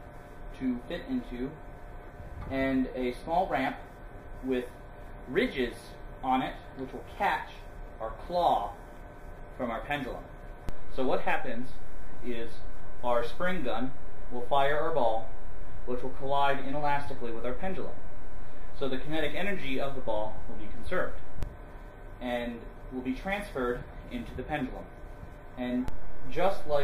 to fit into, and a small ramp with ridges on it which will catch our claw from our pendulum. So what happens is our spring gun will fire our ball which will collide inelastically with our pendulum. So the kinetic energy of the ball will be conserved and will be transferred into the pendulum. And just like